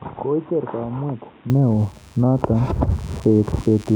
Koicher kamuet neo noto beet betut